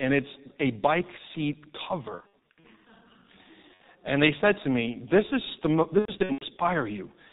and it's a bike seat cover. And they said to me, This is to, this is to inspire you